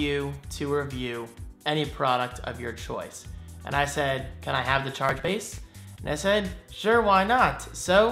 you to review any product of your choice. And I said, can I have the charge base? And I said, sure, why not? So